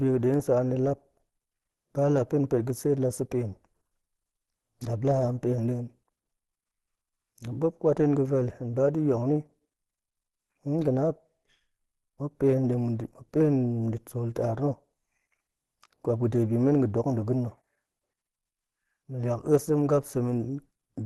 bi ga̱ ɗe nsa, ni lap, ba lap hen pet ga̱ seet la sa̱ pen, lap la haam pen nɗiin. muop mop kwat hen ga̱ vel, hen ba da̱ yong ni, hen ga̱na, muop pen ɗem da̱-pen da̱ sool taar na̱, kwap ga̱de bimen ga̱dok nda̱ ga̱n na̱, ma̱ liak a̱es ɗe ma̱ gap sem i